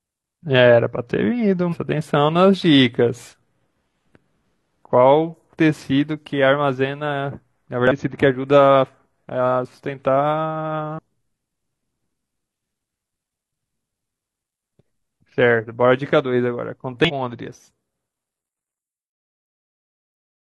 Era pra ter vindo, atenção nas dicas. Qual tecido que armazena, na verdade, tecido que ajuda a, a sustentar Certo, bora dica 2 agora. Contém mitocôndrias.